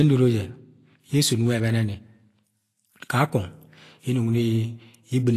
ndoro jẹ, yẹ esud nwe ebẹ nẹ ni kakong inong nni igbini